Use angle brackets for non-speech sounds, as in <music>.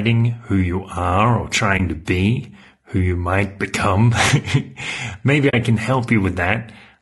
who you are or trying to be, who you might become, <laughs> maybe I can help you with that.